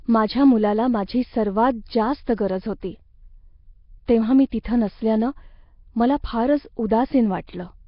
माझ्या मुलाला माझी सर्वात जास्त गरज होती, तेव्हा मी तिथं नसल्यानं मला फारच उदासीन वाटलं.